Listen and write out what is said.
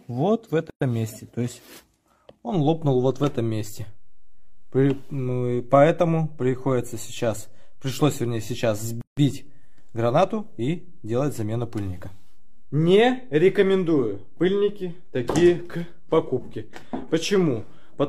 вот в этом месте, то есть он лопнул вот в этом месте. Ну поэтому приходится сейчас, пришлось вернее сейчас сбить гранату и делать замену пыльника. Не рекомендую пыльники такие к покупке. Почему?